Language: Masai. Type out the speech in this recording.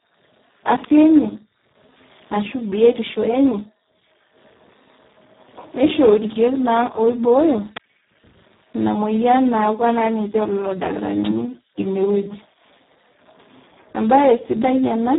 afia enye ashu biotisho enye nishoo irkeek oiboyoo ena moyian nayaua lelo dakitarini ene wueji mbae sidai ena